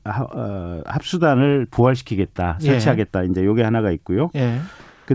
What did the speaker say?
어, 합수단을 부활시키겠다, 예. 설치하겠다. 예. 이제 요게 하나가 있고요. 예. 그